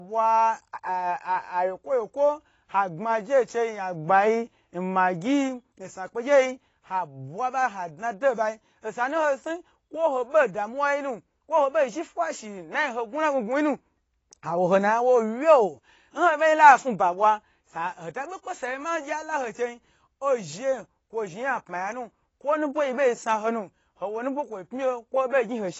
bwa uye kwo wye kwo ha gbma ge chei ngan gba yi nmigiyi nsna kpe gye yi ha bwa ba ha dna do bayi osanu ho sni kwo ho bo tamwa yi nu kwo ho bo zhi fa shinu nayi ho gnu na gnu gnu yi nu how ho nayi awu wjeo nho boi lafu ba bwa ho to bo kpe saye mi gye alaho chei ozhe kwo zhni yan apma yan nu kwo nuboi bo sna ho, ho wo nubwo gni kwo pmi ho kwo ho bo